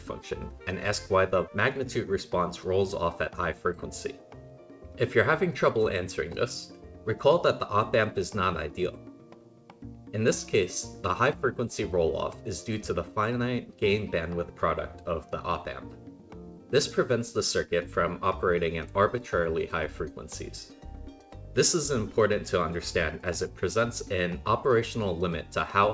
function and asked why the magnitude response rolls off at high frequency. If you're having trouble answering this, recall that the op amp is not ideal. In this case, the high frequency roll-off is due to the finite gain bandwidth product of the op amp. This prevents the circuit from operating at arbitrarily high frequencies. This is important to understand as it presents an operational limit to how